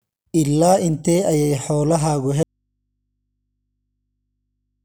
Ilaa intee ayay xoolahaagu